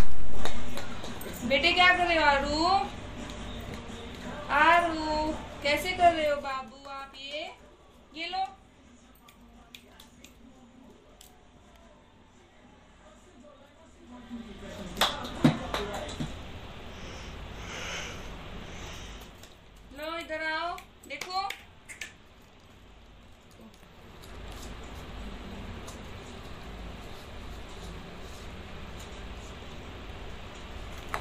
बेटे क्या कर रहे हो आरू आरू कैसे कर रहे हो बाबू आप ये ये लो लो इधर आओ देखो